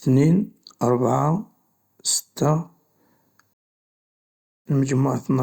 ،اثنين، ربعة، ستة المجموع